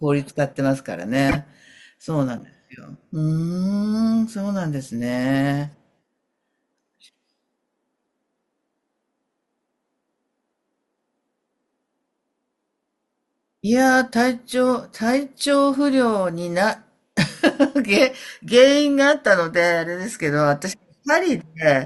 氷使ってますからね。そうなんですよ。うーん、そうなんですね。いやー、体調体調不良にな げ原因があったので、あれですけど、私、パリで